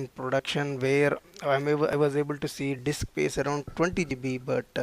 production where I'm I was able to see disk space around 20 GB but